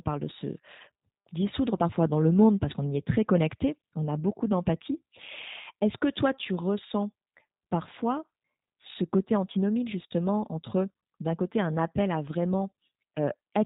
parle de se dissoudre parfois dans le monde parce qu'on y est très connecté, on a beaucoup d'empathie. Est-ce que toi, tu ressens parfois ce côté antinomique justement entre d'un côté un appel à vraiment euh,